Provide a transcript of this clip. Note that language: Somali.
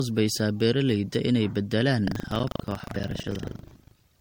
khasbaysaa beeralayda inay beddelaan hababka wax-beerashada.